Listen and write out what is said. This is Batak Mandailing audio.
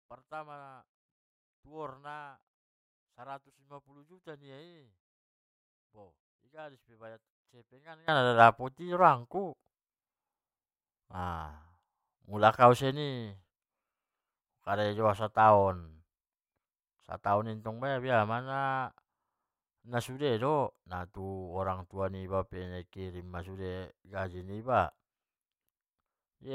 tuor na saratus lima puluh juata nia i, bo igadis pe jekr an napala dapot i nikku, mulak au sian i karejo au sataon, sataon in tong biama nasude do, nnatu orang tua niba pe dikirim ma sude gaji niba, dia